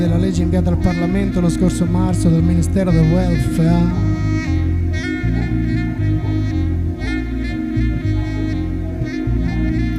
della legge inviata al Parlamento lo scorso marzo dal Ministero del Welfare?